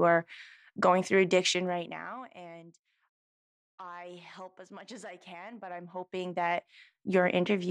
are going through addiction right now, and I help as much as I can, but I'm hoping that your interview